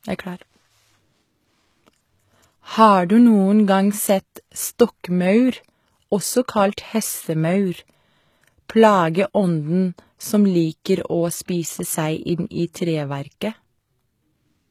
Har du noen gang sett stokkmaur, også kalt hestemaur, plageånden som liker å spise seg inn i treverket?